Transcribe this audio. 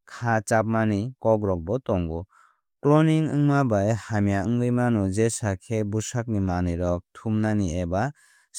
khá chapmani kokrokbo tongo. Cloning wngma bai hamya wngwi mano jesa khe bwsakni manwirok thumnani eba